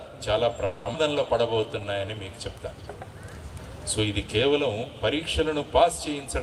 చాలా ప్రమాదంలో పడబోతున్నాయని మీకు చెప్తాను సో ఇది కేవలం పరీక్షలను పాస్ చేయించడానికి